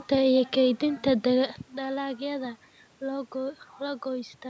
iyo kaydinta dalagyada la goostay.